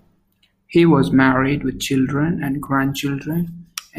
He was married with children and grandchildren,